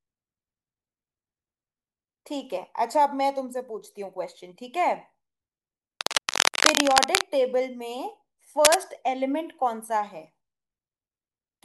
ठीक है अच्छा अब मैं तुमसे पूछती हूँ क्वेश्चन ठीक है पीरियोडिक टेबल में फर्स्ट एलिमेंट कौन सा है